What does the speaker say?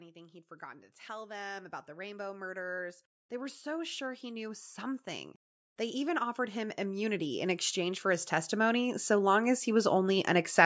anything he'd forgotten to tell them about the rainbow murders. They were so sure he knew something. They even offered him immunity in exchange for his testimony, so long as he was only an